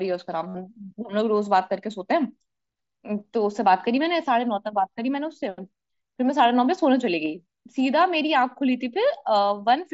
है उसका नाम हम हम लोग रोज बात करके सोते हैं तो उससे बात करी मैंने साढ़े नौ तक बात करी मैंने उससे फिर मैं साढ़े नौ बजे सोने चली गई सीधा मेरी आंख खुली थी फिर वन